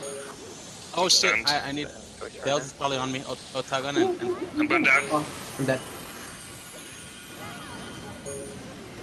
Oh shit! I, I need. Bells is probably on me. Otagon and. and... I'm going down. Oh, I'm dead.